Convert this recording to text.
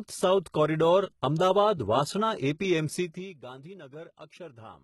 South corridor, Ahmedabad Vasna એપીએમસીથી Gandhinagar Akshardham.